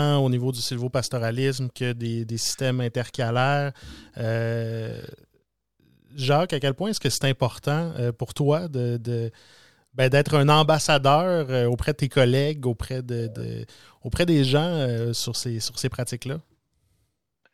au niveau du sylvopastoralisme que des, systèmes intercalaires. Euh, Jacques, à quel point est-ce que c'est important euh, pour toi de, ben, d'être un ambassadeur euh, auprès de tes collègues, auprès, de, auprès des gens sur ces, sur ces pratiques-là?